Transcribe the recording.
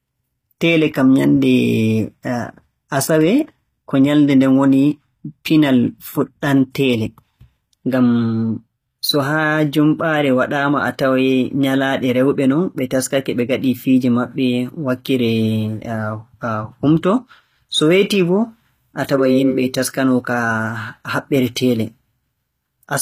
teele kam nyalnde Asawe, ko nyalnde nden woni pinal fuɗɗam teele. Ngam so haa Jumɓaare waɗaama a taway nyalaaɗe rewɓe non, ɓe taskake ɓe ngaɗii fiiji maɓɓe wakkere humto. So weetii boo a taway yimɓe e taskanoo ka haɓ- haɓɓere teele.